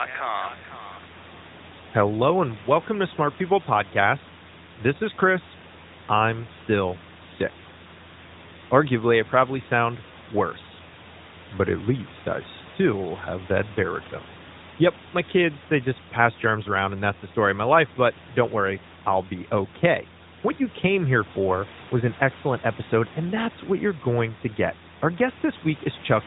Hello and welcome to Smart People Podcast. This is Chris. I'm still sick. Arguably, I probably sound worse, but at least I still have that baritone. Yep, my kids, they just pass germs around, and that's the story of my life, but don't worry, I'll be okay. What you came here for was an excellent episode, and that's what you're going to get. Our guest this week is Chuck